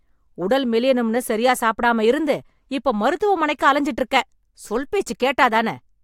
உடல் மெலியணும்னு சரியா சாப்பிடாம இருந்து, இப்போ மருத்துவமனைக்கு அலஞ்சுட்டு இருக்க... சொல் பேச்சு கேட்டாதான...